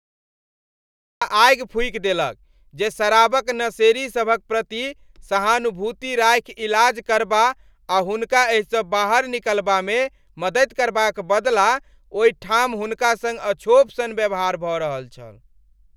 आगि फूकि देलक जे शराब क नशेड़ी सभक प्रति सहानुभूति राखि इलाज करबा आ हुनका एहिसँ बाहर निकलबामे मददि करबाक बदला ओहि ठाम हुनका सङ्ग अछोप सन व्यवहार भऽ रहल छल।